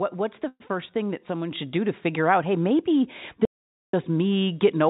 what what's the first thing that someone should do to figure out? Hey, maybe this just me getting